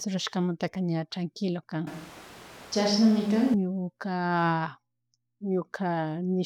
rashkamanta ña tranquilo kan. Chasnami kan ñuka ñuka